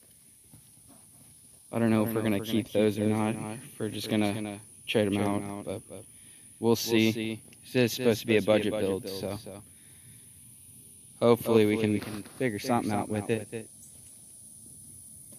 I don't know if we're going to keep those or not. If we're just going to trade them out, but we'll see. This is supposed to be a budget build, so hopefully we can figure something out with it.